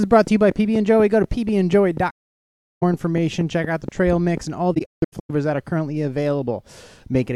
is brought to you by PB and Joey. Go to pbandjoey.com more information. Check out the trail mix and all the other flavors that are currently available. Make it a